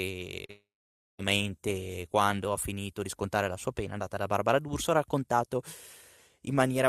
che successivamente, quando ha finito di scontare la sua pena, andata da Barbara D'Urso, ha raccontato in maniera